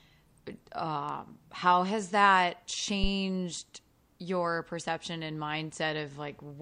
um, how has that changed your perception and mindset of like